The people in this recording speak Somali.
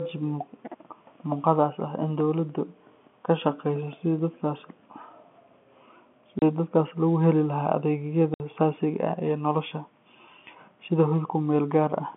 waajib muqadas ah in dowladdu ka shaqeyso sidii dadkaas loogu heli lahaa adeegyada aasaasiga ah ee nolosha, sida hoy ku meel gaar ah,